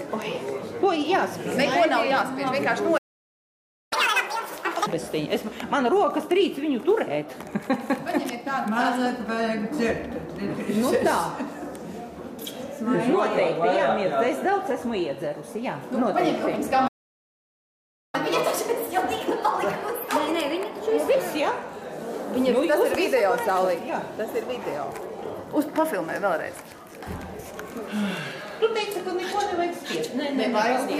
Ko ir jāspiež? Neko nav jāspiež. Vienkārši noiet tā, lai laba bilde. Ak, tu debestiņi. Es, man rokas trīc viņu turēt. Viņam ir tāda mazāk vajag dzert. Nu tā. Noteikti, jā, mirds. Es daudz esmu iedzerusi, jā. Nu, paņem pirms kameru, viņa taču es jau tiknu palikusi. Nē, nē, viņa taču nu, ir viss, jā. Viņa, nu, tas ir video, Sālī. Tas ir video. Uz pafilmē vēlreiz teica, ka neko nevajag spiest. Nē, nē, nevajag